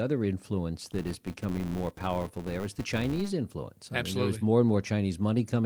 other influence that is becoming more powerful there is the Chinese influence. I Absolutely, mean, there's more and more Chinese money coming